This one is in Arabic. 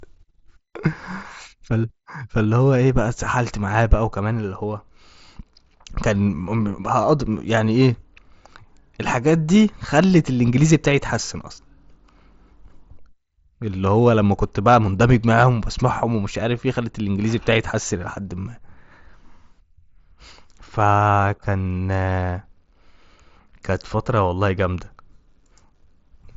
فال... فاللي هو ايه بقى اتسحلت معاه بقى وكمان اللي هو كان م- هقض يعني ايه الحاجات دي خلت الانجليزي بتاعي يتحسن اصلا اللي هو لما كنت بقى مندمج معاهم وبسمعهم ومش عارف ايه خلت الانجليزي بتاعي يتحسن لحد ما فكان آه، كانت فتره والله جامده